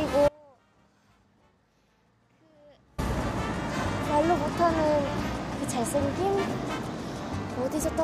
그리고 그 말로 못하는 그 잘생김 어디서